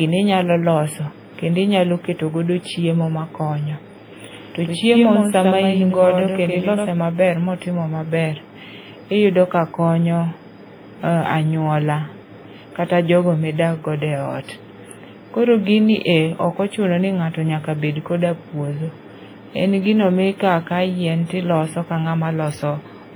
gini inyalo loso, kendo inyalo keto godo chiemo makonyo. To chiemo sama in godo kendo ilose maber, ma otimo maber, iyudo ka konyo, anyuola, kata jogo ma idak godo e ot. Koro gini e, ok ochuno ni ng'ato nyaka bed koda puodho. En gino ma ikawo akawa yien, tiloso ka ng'ama loso